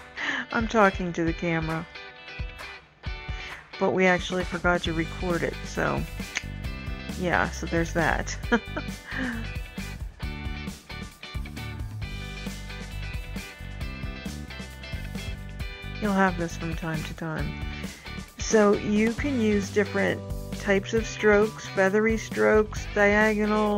I'm talking to the camera. But we actually forgot to record it, so yeah, so there's that. You'll have this from time to time. So you can use different types of strokes, feathery strokes, diagonal,